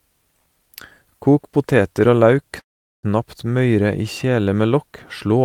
Kok poteter og lauk knapt møyre i kjele med lokk, slå